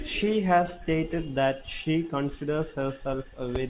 She has stated that she considers herself a "very